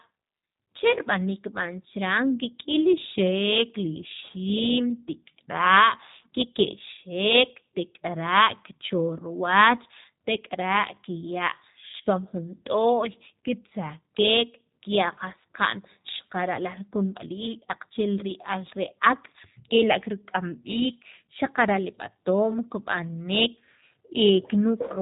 che rib'aniik kib'an chiran kik'ilixek li ixiim, tik'era' kike'xek tek'ara' kecho' riwach, tek'ara' kiya' chipaam jun t'o'y kitzakek kiya' qaj saqa'n xaqara' laj rikunb'aliil aqache ri'al li ak' xaqara' li b'atoom kib'anek y kinuk'